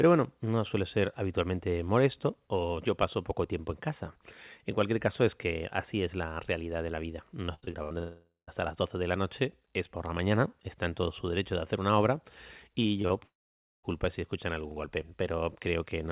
Pero bueno, no suele ser habitualmente molesto o yo paso poco tiempo en casa. En cualquier caso es que así es la realidad de la vida. No estoy grabando a las 12 de la noche, es por la mañana, está en todo su derecho de hacer una obra y yo pues disculpas si escuchan algún golpe, pero creo que no